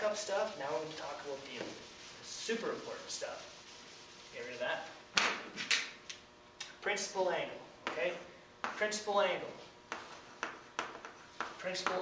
stuff, now we're going to talk about the super important stuff. Get rid of that principal angle, okay? Principal angle. Principal